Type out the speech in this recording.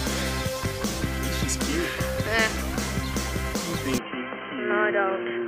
No, I don't.